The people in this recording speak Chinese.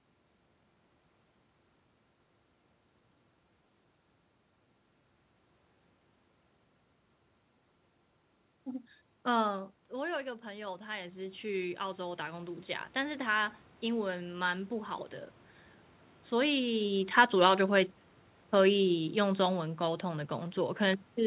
嗯，我有一个朋友，他也是去澳洲打工度假，但是他英文蛮不好的，所以他主要就会可以用中文沟通的工作，可能